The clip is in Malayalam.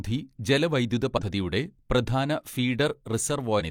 ജലവൈദ്യുത പദ്ധതിയുടെ പ്രധാന ഫീഡർ റിസർവോയറാണിത്.